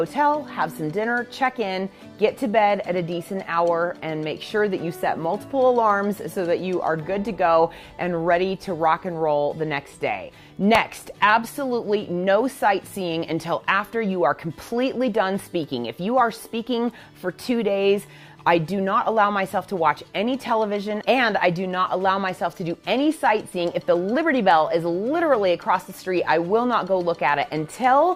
hotel, have some dinner, check in, get to bed at a decent hour, and make sure that you set multiple alarms so that you are good to go and ready to rock and roll the next day. Next, absolutely no sightseeing until after you are completely done speaking. If you are speaking for two days, I do not allow myself to watch any television, and I do not allow myself to do any sightseeing. If the Liberty Bell is literally across the street, I will not go look at it until